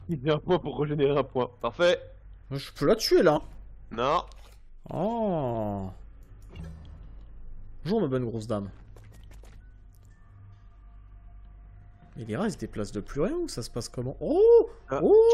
Il un point pour régénérer un point. Parfait. Je peux la tuer là, Non. Oh. Bonjour, ma bonne grosse dame. Mais les rats, se déplacent de plus rien ou ça se passe comment Oh ah, Oh